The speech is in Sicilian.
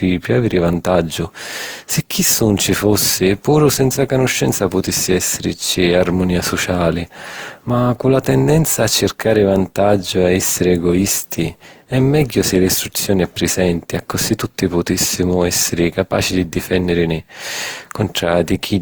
pi aviri vantaggiu. Si chistu nun ci fussi, puru senza canuscenza putissi èssirici armonìa suciali. Ma cu la tendenza a circari vantaggiu e a èssiri egoisti, è megghiu si l’istruzioni è prisenti accussì tutti putìssimu èssiri capaci di difènnirini contra di